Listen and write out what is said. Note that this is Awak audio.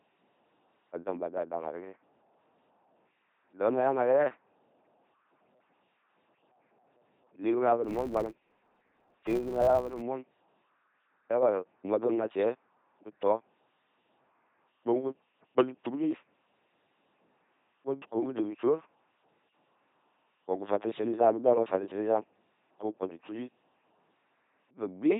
a dang ba da daam ngare kɛ dang ma ngare wɛ nɛ kimə a ya bə dɪ mon bwalim tɛɛ kimə a ya bʊdi mɔn yaka mwatʊ ngashiyɛ dɪ tɔ bikob dɪ tʊkdi kɔni kɪ dɛbbi shɔr, kɔn kɪ dwa wɛ mwɛ kɪ fantin shilin cham yɔta shʊli ba bii